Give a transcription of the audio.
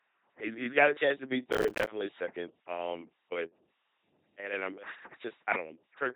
He's, he's got a chance to be third, definitely second. Um, but, and then I'm just, I don't, Kirk